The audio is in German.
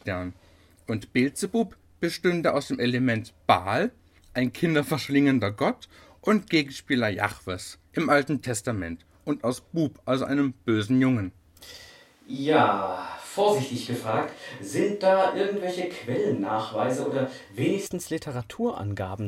Und Beelzebub bestünde aus dem Element Baal, ein kinderverschlingender Gott, und Gegenspieler Jahwes im Alten Testament und aus Bub, also einem bösen Jungen. Ja, vorsichtig gefragt, sind da irgendwelche Quellennachweise oder wenigstens Literaturangaben